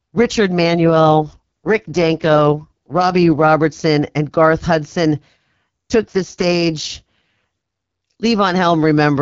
Richard Manuel, Rick Danko, Robbie Robertson, and Garth Hudson took the stage, Levon Helm remembers.